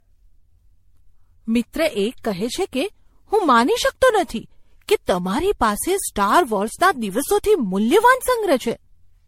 મિત્ર એક કહે છે કે, હું માની શકતો નથી કે તમારી પાસે સ્ટાર વોર્સના દિવસોથી મૂલ્યવાન સંગ્રહ છે.